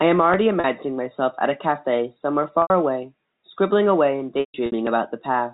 I am already imagining myself at a cafe somewhere far away, scribbling away and daydreaming about the past.